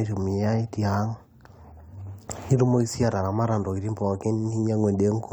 naitumiae tiang nitumoki sii ataramata ntokitin pookin ninyiang'u endenku